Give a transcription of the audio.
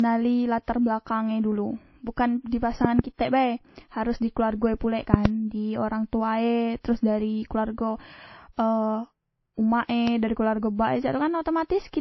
mengenali latar belakange dulu bukan di pasangan kitek bae harus di keluarg e pulek kan dari orang tua e teros dari keluargo eh umak e dari keluargo bak e cak itu kan otomatis